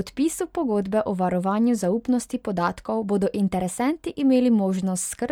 podpisu pogodbe o varovanju zaupnosti podatkov bodo interesenti imeli možnost